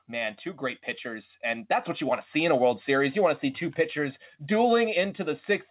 man, two great pitchers. And that's what you want to see in a World Series. You want to see two pitchers dueling into the sixth